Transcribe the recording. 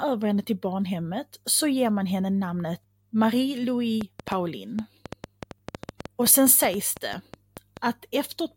över henne till barnhemmet så ger man henne namnet Marie-Louise Pauline. Och sen sägs det att efter ett